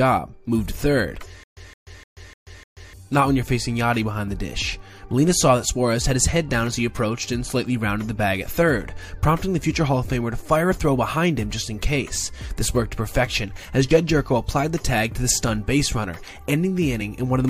job, move to third. Not when you're facing Yadi behind the dish. Molina saw that Suarez had his head down as he approached and slightly rounded the bag at third, prompting the future Hall of Famer to fire a throw behind him just in case. This worked to perfection as Jedd Gyorko applied the tag to the stunned base runner, ending the inning in one of the